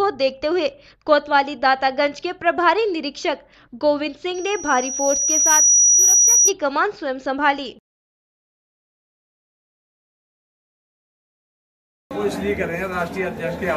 को देखते हुए कोतवाली दातागंज के प्रभारी निरीक्षक गोविंद सिंह ने भारी फोर्स के साथ सुरक्षा की कमान स्वयं संभाली वो इसलिए कर रहे हैं राष्ट्रीय अध्यक्ष के